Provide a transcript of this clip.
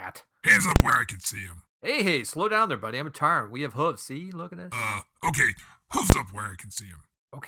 that. Hands up where I can see 'em. Hey, hey, slow down there, buddy. I'm a Tauren. We have hooves. See? Look at this. Uh, okay. Hooves up where I can see 'em.